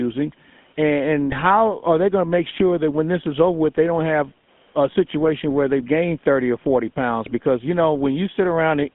using? And how are they going to make sure that when this is over with, they don't have a situation where they've gained 30 or 40 pounds? Because, you know, when you sit around and